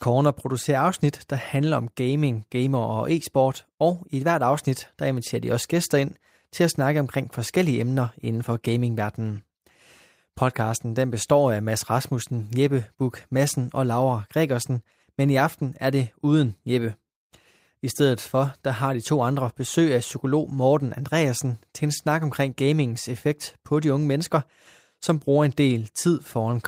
Corner producerer afsnit, der handler om gaming, gamer og e-sport, og i et hvert afsnit, der inviterer de også gæster ind til at snakke omkring forskellige emner inden for gamingverdenen. Podcasten den består af Mads Rasmussen, Jeppe Buk Massen og Laura Gregersen, men i aften er det uden Jeppe. I stedet for, der har de to andre besøg af psykolog Morten Andreasen til en snak omkring gamingens effekt på de unge mennesker, som bruger en del tid foran